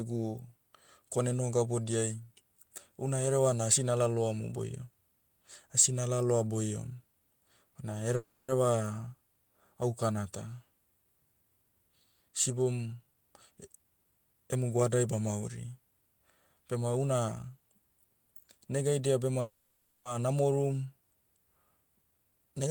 egu, kone noho gabudiai, una hereva na asi na laloamu boio- asi nalaloa boiom. Bana hereva, aukana ta. Sibom, emu goadai bamauri. Bema una, negaidia bema namorum,